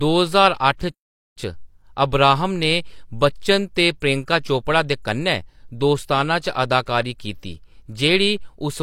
दो ज्हार अट्ठ च, अब्राहम ने बच्चन ते प्रियंका चोपड़ा दे कन्नै दोस्ताना च अदाकारी कीती, जेह्‌‌ड़ी उस